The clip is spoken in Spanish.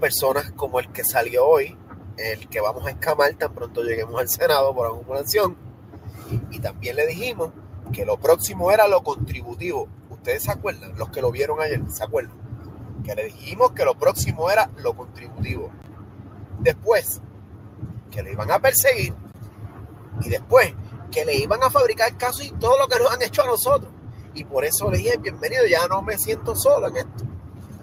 personas como el que salió hoy, el que vamos a escamar tan pronto lleguemos al Senado por acumulación. Y también le dijimos que lo próximo era lo contributivo. Ustedes se acuerdan, los que lo vieron ayer, ¿se acuerdan? Que le dijimos que lo próximo era lo contributivo. Después, que lo iban a perseguir. Y después, que le iban a fabricar casos y todo lo que nos han hecho a nosotros. Y por eso le dije, bienvenido, ya no me siento solo en esto.